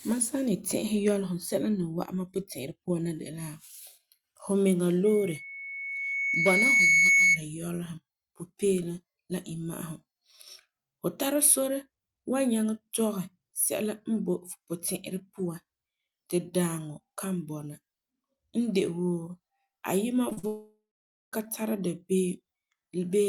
Mam san ni ti'isɛ yɔlesum, sɛla n ni wa'am mam puti'irɛ puan na de la, fumiŋa loore bɔna fu ma'a la yɔla la pupeelum la imma'asum ,fu tara sore wan nyaŋɛ tɔgɛ sɛla n boi fu puti'irɛ puan ti dãaŋɔ kan bɔna n de woo, ayima ka tara dabeem bee